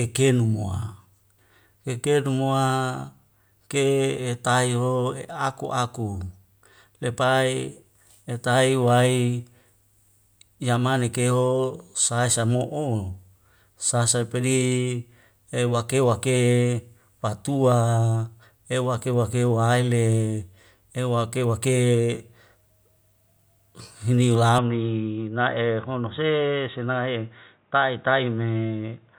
kekenum mua. kekenum mua ke hetayoho e aku aku lepai etai wai yamane keho sai samua'o sasa pedi ewake wake patua ewake wake wahaile ewake wake hiniu lami na'e honose senae e tai taime